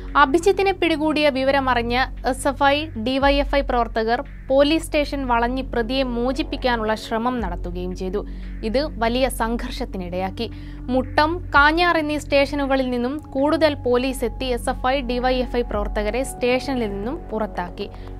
അഭിജിത്തിനെ പിടികൂടിയ വിവരമറിഞ്ഞ് S F I DYFI പ്രവർത്തകർ പോലീസ് സ്റ്റേഷൻ വളഞ്ഞ് പ്രതിയെ മോചിപ്പിക്കാനുള്ള ശ്രമം നടത്തുകയും ചെയ്തു ഇത് വലിയ സംഘർഷത്തിനിടയാക്കി മുട്ടം കാഞ്ഞാർ എന്നീ സ്റ്റേഷനുകളിൽ നിന്നും കൂടുതൽ പോലീസ് എത്തി എസ് എഫ് ഐ ഡിവൈഎഫ്ഐ പ്രവർത്തകരെ സ്റ്റേഷനിൽ നിന്നും പുറത്താക്കി